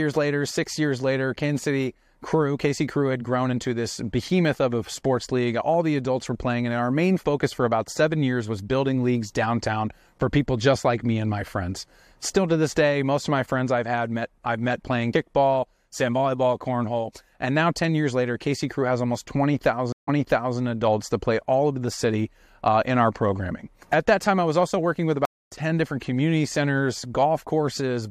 years later, six years later, Kansas City Crew, KC Crew had grown into this behemoth of a sports league. All the adults were playing, and our main focus for about seven years was building leagues downtown for people just like me and my friends. Still to this day, most of my friends I've had met I've met playing kickball, sand volleyball, cornhole, and now 10 years later, KC Crew has almost 20,000 adults that play all over the city uh, in our programming. At that time, I was also working with about 10 different community centers, golf courses,